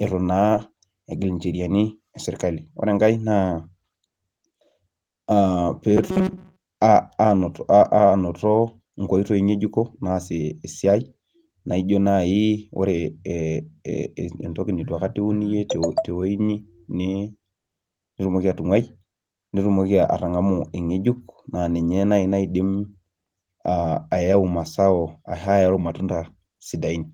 etu naa egil enceriani esirikali pee etumoki atangamu egejuk .